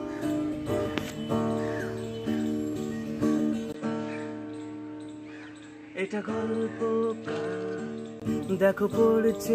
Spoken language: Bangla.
এটা গল্প দেখো পড়ছে